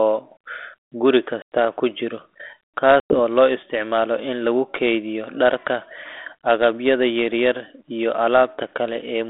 oo guri kasta ku jira, kaas oo loo isticmaalo in lagu kaydiyo dharka, agabyada yaryar, iyo alaabta kale ee